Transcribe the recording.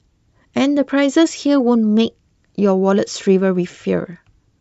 and the prices here won't make your wallet shrivel with fear